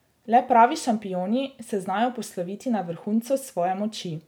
Le pravi šampioni se znajo posloviti na vrhuncu svoje moči.